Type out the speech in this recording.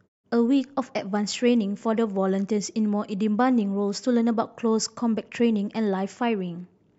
a week of advanced training for volunteers in more in demanding roles to learn about close combat training and live firing